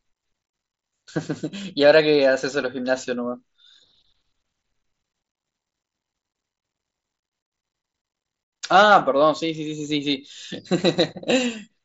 Y ahora que haces solo gimnasio nomás. Ah, perdón, sí, sí, sí, sí, sí.